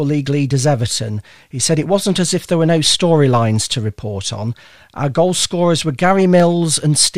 League leaders Everton. He said it wasn't as if there were no storylines to report on. Our goal scorers were Gary Mills and